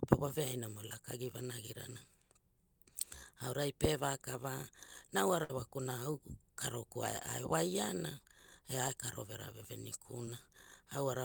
pe wa veaina mo ge lakagi vanugai rana oarai pe vakava na au arawaku na au karoku ae ae wairana e ae karoverave veni kuna au